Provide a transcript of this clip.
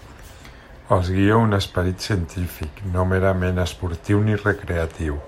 Els guia un esperit científic, no merament esportiu ni recreatiu.